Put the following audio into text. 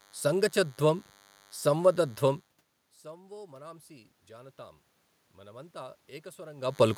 సంగచ్ఛద్వం సంవదధ్వం సం వో మనాంసి జానతామ్ మనం అంతా ఏకస్వరంగా పలుకుదాం.